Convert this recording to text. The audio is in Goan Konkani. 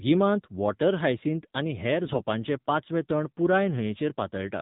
गिमांत वॉटर हयसिंथ आनी हेर झोंपांचें पाचवें तण पुराय न्हंयेचेर पातळटा.